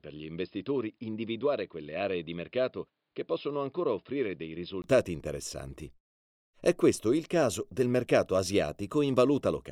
per gli investitori individuare quelle aree di mercato che possono ancora offrire dei risultati interessanti. È questo il caso del mercato asiatico in valuta